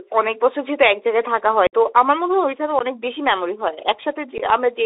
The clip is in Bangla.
অনেক বছর যেহেতু এক জায়গায় থাকা হয় তো আমার মনে হয় ওইখানে অনেক বেশি মেমরি হয় একসাথে যে আমরা